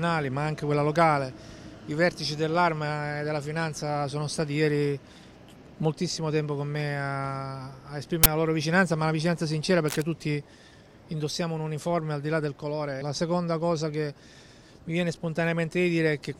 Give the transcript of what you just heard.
ma anche quella locale. I vertici dell'arma e della finanza sono stati ieri moltissimo tempo con me a, a esprimere la loro vicinanza, ma una vicinanza sincera perché tutti indossiamo un uniforme al di là del colore. La seconda cosa che mi viene spontaneamente di dire è che,